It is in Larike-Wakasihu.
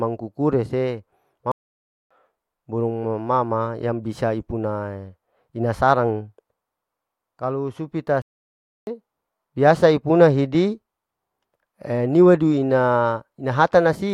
mangku kurie se, ma burung ma ma, yang bisa ipuna ina sarang, kalu supita se biasa hipuna hidi e niwedu ina, ina hatana